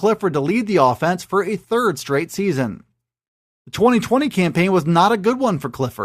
Clifford to lead the offense for a third straight season. The 2020 campaign was not a good one for Clifford.